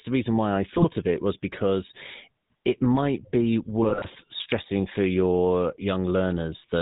the reason why I thought of it was because it might be worth stressing for your young learners